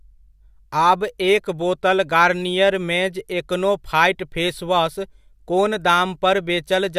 आब एक बोतल Garnier men's acno fight face wash कोन दाम पर बेचल